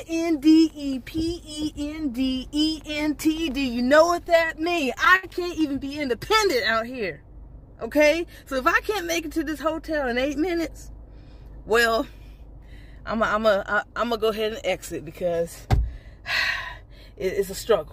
N D E P E N D E N T. Do you know what that means? I can't even be independent out here. Okay? So if I can't make it to this hotel in eight minutes, well, I'm am I'm gonna go ahead and exit because it's a struggle.